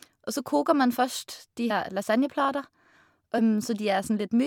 Og så koker man først de her lasagneplater så de er sånn litt myk.